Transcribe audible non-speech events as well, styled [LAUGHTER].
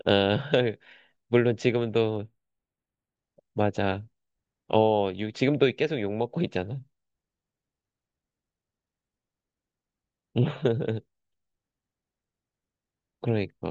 어, [LAUGHS] 물론 지금도, 맞아. 어, 유- 지금도 계속 욕 먹고 있잖아. 그러니까.